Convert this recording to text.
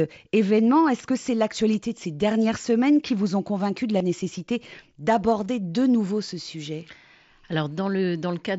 événement Est-ce que c'est l'actualité de ces dernières semaines qui vous ont convaincu de la nécessité d'aborder de nouveau ce sujet alors, dans le, dans le cadre